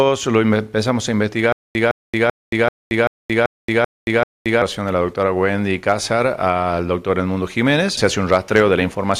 lo empezamos a investigar colaboración de la doctora Wendy Cázar al doctor Edmundo Jiménez. Se hace un rastreo de la información